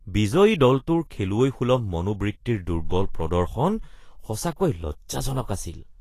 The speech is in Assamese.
বিজয়ী দলটোৰ খেলুৱৈসুলভ মনোবৃত্তিৰ দুৰ্বল প্ৰদৰ্শন সঁচাকৈ লজ্জাজনক আছিল